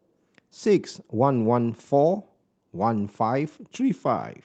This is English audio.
six one one four one five three five